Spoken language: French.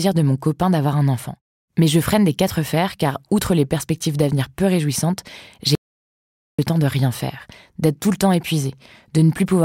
de mon copain d'avoir un enfant. Mais je freine des quatre fers car, outre les perspectives d'avenir peu réjouissantes, j'ai le temps de rien faire, d'être tout le temps épuisée, de ne plus pouvoir